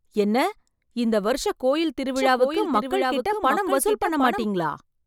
என்ன இந்த வருஷ கோயில் திருவிழாவுக்கு மக்கள் கிட்ட பணம் வசூல் பண்ண மாட்டீங்களா